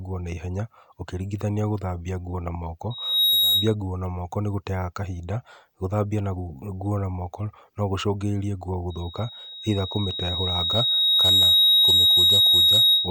nguo na ihenya ũkĩringithania gũthambia nguo na moko. Gũthambia nguo na moko nĩgũteaga kahinda, gũthambia nguo na moko nogũcũngĩrĩrie nguo gũthũka, either kũmĩtehũranga kana kũmĩkũnjakũnja